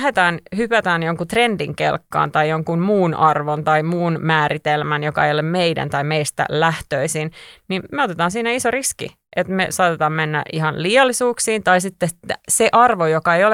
lähdetään, hypätään jonkun trendin kelkkaan tai jonkun muun arvon tai muun määritelmän, joka ei ole meidän tai meistä lähtöisin, niin me otetaan siinä iso riski, että me saatetaan mennä ihan liiallisuuksiin tai sitten se arvo, joka ei